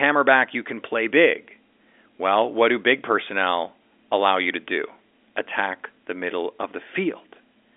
hammerback, you can play big. Well, what do big personnel allow you to do? Attack the middle of the field.